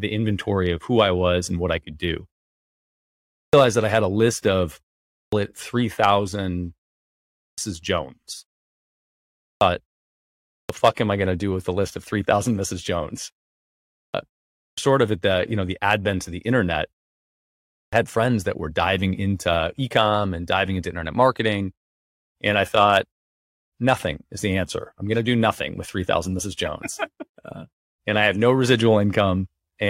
the inventory of who I was and what I could do. realized that I had a list of call it 3,000 Mrs. Jones. thought, the fuck am I going to do with the list of 3,000 Mrs. Jones? Uh, sort of at the, you know, the advent of the internet. had friends that were diving into ecom and diving into internet marketing. And I thought, nothing is the answer. I'm going to do nothing with 3,000 Mrs. Jones. uh, and I have no residual income